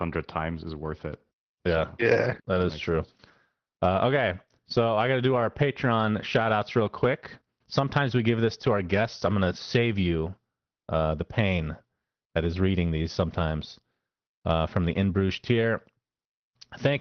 hundred times is worth it. Yeah, so, yeah, that is true. Uh, okay, so I got to do our Patreon shout outs real quick. Sometimes we give this to our guests. I'm going to save you uh, the pain that is reading these sometimes uh, from the In Bruges tier. Thank